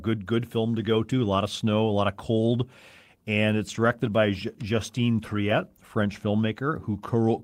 good, good film to go to. A lot of snow, a lot of cold. And it's directed by Justine Triet, French filmmaker, who co-wrote,